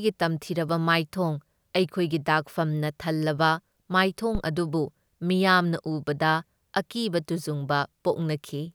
ꯇꯝꯊꯤꯔꯕ ꯃꯥꯏꯊꯣꯡ ꯑꯩꯈꯣꯏꯒꯤ ꯗꯥꯛꯐꯝꯅ ꯊꯜꯂꯕ ꯃꯥꯏꯊꯣꯡ ꯑꯗꯨꯕꯨ ꯃꯤꯌꯥꯝꯅ ꯎꯕꯗ ꯑꯀꯤꯕ ꯇꯨꯖꯨꯡꯕ ꯄꯣꯛꯅꯈꯤ꯫